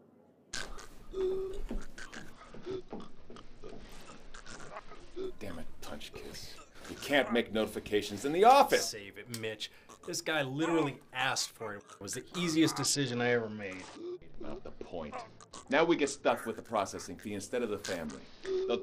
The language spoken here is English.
Damn it, Punchkiss. You can't make notifications in the office. Save it, Mitch. This guy literally asked for it. It was the easiest decision I ever made. Not the point. Now we get stuck with the processing fee instead of the family. They'll